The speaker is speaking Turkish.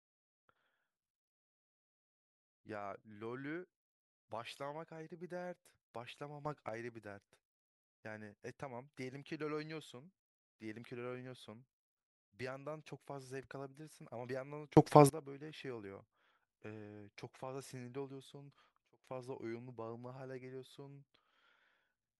Ya LoL'ü Başlamak ayrı bir dert, başlamamak ayrı bir dert. Yani e tamam diyelim ki LoL oynuyorsun. Diyelim ki LoL oynuyorsun. Bir yandan çok fazla zevk alabilirsin ama bir yandan da çok fazla böyle şey oluyor. Ee, çok fazla sinirli oluyorsun. Çok fazla oyunlu bağımlı hale geliyorsun.